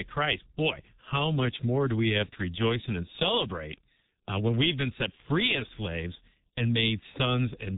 Christ, boy, how much more do we have to rejoice in and celebrate uh, when we've been set free as slaves and made sons and